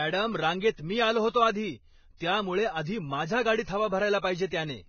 Madam, रांगेत मी आलो होतो आधी, त्यामुळे आधी माझ्या गाडीत हवा भरायला पाहिजे त्याने.